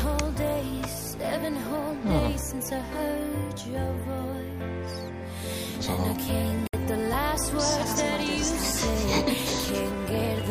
Hmm. Co?